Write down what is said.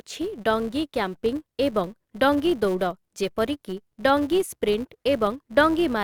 ହେଉଛି ଡଙ୍ଗୀ କ୍ୟାମ୍ପିଂ ଏବଂ ଡଙ୍ଗୀ ଦୌଡ଼, ଯେପରିକି ଡଙ୍ଗୀ ସ୍ପ୍ରିଣ୍ଟ ଏବଂ ଡଙ୍ଗୀ